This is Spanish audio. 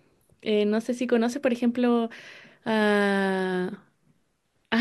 Eh, no sé si conoces, por ejemplo, a...